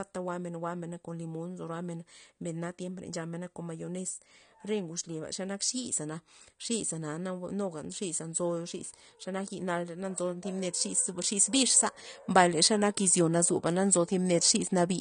tata jwa'men- jwa'mena kon limon nzo roamen na tiemp re nchamena kon mayonez re ngud xlyeba ze nak xi'sana xi'sana na nuga xi'sa nzo xi's, xa nak nalre na nzo thi ned xi's bix za mbay xenak xi's yo nazuba nzo thib ned xi's nabi